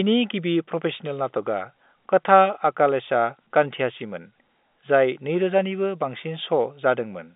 बिनि गिबि प्रफेशनेल नाटकआ कथा अकालेचा कांद्याचीमोन, जाय 2000 निबो बांसिन श' जादोंमोन।